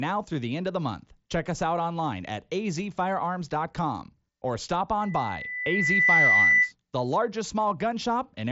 now through the end of the month. Check us out online at azfirearms.com or stop on by AZ Firearms, the largest small gun shop in